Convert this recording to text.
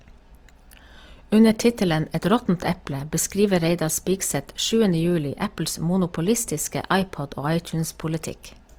Under tittelen "Et råttent eple" beskriver Reidar Spigseth 7. juli Apples monopolistiske iPod- og iTunes-politikk.